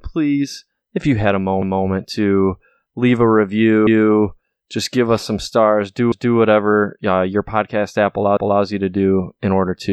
please, if you had a moment, to leave a review, just give us some stars. Do whatever uh, your podcast app allows you to do in order